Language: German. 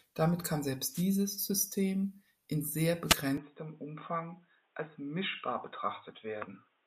Damit kann selbst dieses System in sehr begrenztem Umfang als mischbar betrachtet werden.